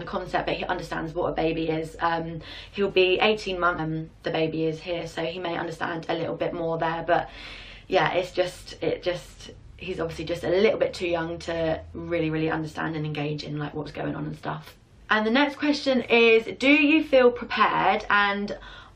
the concept, but he understands what a baby is. Um, he'll be 18 months, um, the baby is here. So he may understand a little bit more there, but yeah, it's just, it just, he's obviously just a little bit too young to really, really understand and engage in like what's going on and stuff. And the next question is, do you feel prepared? And